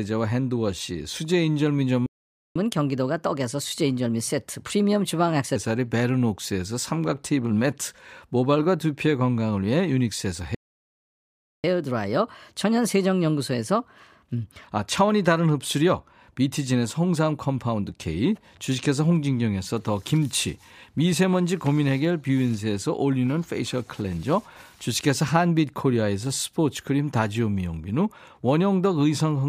핸드워시, 수제인절미 전문 경기도가 떡에서 수제인절미 세트, 프리미엄 주방 액세서리 베르녹스에서 삼각 테이블 매트, 모발과 두피의 건강을 위해 유닉스에서 헤어드라이어, 천연세정연구소에서 음, 아 차원이 다른 흡수력 BT진의 성삼 컴파운드 K, 주식회사 홍진경에서 더 김치, 미세먼지 고민 해결 뷰인세에서 올리는 페이셜 클렌저, 주식회사 한빛 코리아에서 스포츠 크림 다지오 미용비누, 원형덕 의성